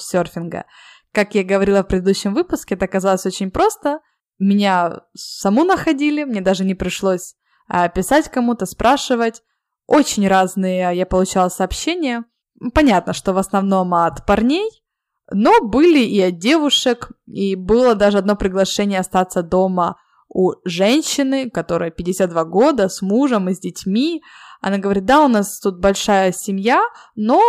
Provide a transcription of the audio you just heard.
каучсерфинга – как я говорила в предыдущем выпуске, это оказалось очень просто. Меня саму находили, мне даже не пришлось а, писать кому-то, спрашивать. Очень разные а, я получала сообщения. Понятно, что в основном от парней, но были и от девушек, и было даже одно приглашение остаться дома у женщины, которая 52 года, с мужем и с детьми. Она говорит, да, у нас тут большая семья, но